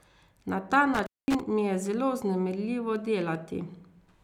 Na ta mi je zelo vznemirljivo delati.